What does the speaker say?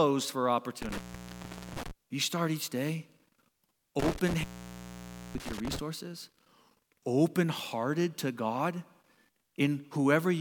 closed for opportunity. You start each day resources, open hearted to God in whoever